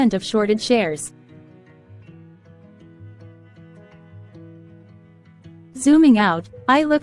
of shorted shares. Zooming out, I looked